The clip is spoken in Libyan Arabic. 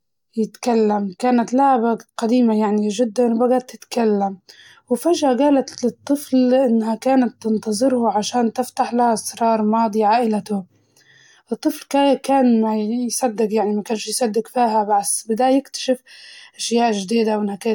يتكلم كانت لعبة قديمة يعني جداً وبقت تتكلم، وفجأة قالت للطفل إنها كانت تنتظره عشان تفتح له أسرار ماضي عائلته، الطفل كان كان ما يصدق يعني ما كانش يصدق فيها بس بدأ يكتشف أشياء جديدة وإنها كانت